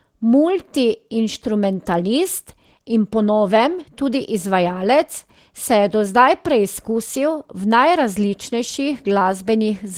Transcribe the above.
multiinštrumentalist in po novem tudi izvajalec se je do zdaj preizkusil v najrazličnejših glasbenih